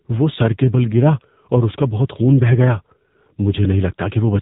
وہ سر کے بل گرا اور اس کا بہت خون بہہ گیا۔ مجھے نہیں لگتا کہ وہ